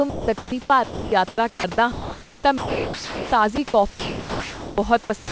ਮੈਂ ਦੱਖਣੀ ਭਾਰਤ ਦੀ ਯਾਤਰਾ ਕਰਦਾ ਹਾਂ ਤਾਂ ਮੈਨੂੰ ਸਵੇਰੇ ਤਾਜ਼ੀ ਕੌਫ਼ੀ ਬਹੁਤ ਪਸੰਦ